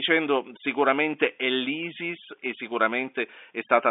dicendo sicuramente è l'ISIS e sicuramente è stata,